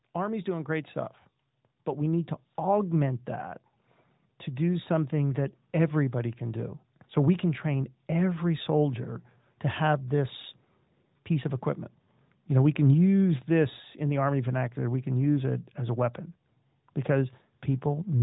Army's doing great stuff, but we need to augment that to do something that everybody can do. So we can train every soldier to have this piece of equipment. You know, we can use this in the Army vernacular, we can use it as a weapon because – people